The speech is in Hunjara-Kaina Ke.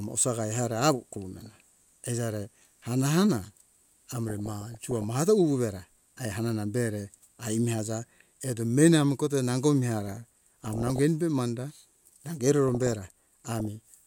osaga ehara awu kona ezare hana hana amere ma jua maha da uwera ae hanana be re ai mehaza eto meni amokote nango mehara av nango ani da manda nango eroro bera ami